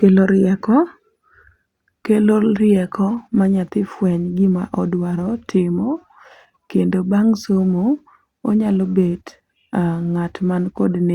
kelo rieko kelo rieko manyathi fweny gima odwaro timo kendo bang' somo onyalo bet ng'at man kod